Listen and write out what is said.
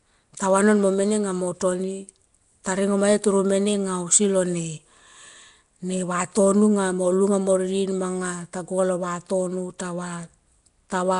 ta vanon mo mene anga mo toni ta ringo ma yo toro mene nga ausi lone, ne vatono mo lunga mo rien. Manga ta gua lo vatono ta va